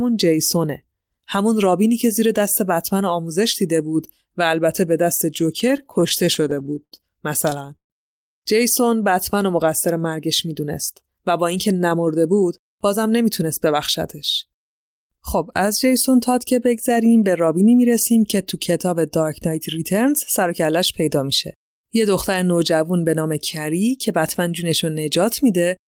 جیسونه همون رابینی که زیر دست بتمن آموزش دیده بود و البته به دست جوکر کشته شده بود مثلا جیسون بتمن و مقصر مرگش میدونست و با اینکه نمرده بود بازم نمیتونست ببخشتش خب از جیسون تاد که بگذریم به رابینی میرسیم که تو کتاب دارک نایت ریترنز سر پیدا میشه یه دختر نوجوون به نام کری که بتمن جونش رو نجات میده